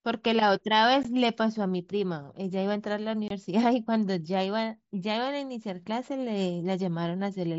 Porque la otra vez le pasó a mi prima, ella iba a entrar a la universidad y cuando ya iba, ya iban a iniciar clases le la llamaron a hacerle